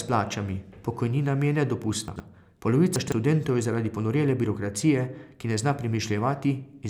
plačami, pokojninami je nedopustna, polovica študentov je zaradi ponorele birokracije, ki ne zna premišljevati,